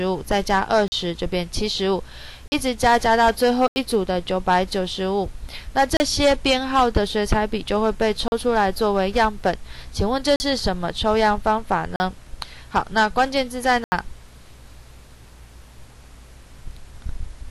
五，再加二十就变七十五，一直加加到最后一组的九百九十五，那这些编号的水彩笔就会被抽出来作为样本。请问这是什么抽样方法呢？好，那关键字在哪？